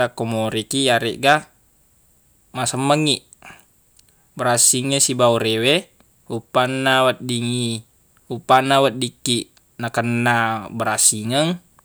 ko more kiq yaregga masemmengngi barassingnge siba orewe uppanna weddingngi uppanna wedding kiq nakenna barassingeng